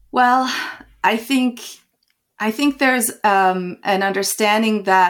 Well, I think I think there's um, an understanding that